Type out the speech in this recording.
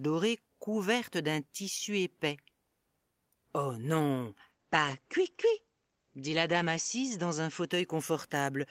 dorée couverte d'un tissu épais. Oh non, pas cui, cui dit la dame assise dans un fauteuil confortable,